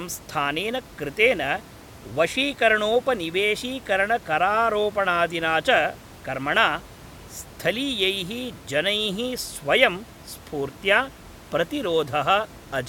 संस्थानेन कृतेन वशीकरणोपनिवेशीकरणकरारोपणादिना च कर्मणा स्थलीयैः जनैः स्वयं स्फूर्त्या प्रतिरोधः